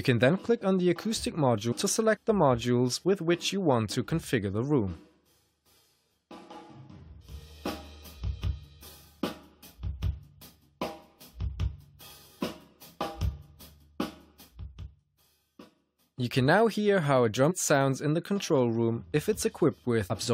can then click on the acoustic modules to select the modules with which you want to configure the room. You can now hear how a drum sounds in the control room if it's equipped with